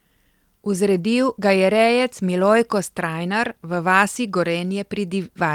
Vzredil ga je rejec Milojko Strajnar v vasi Gorenje pri Divači.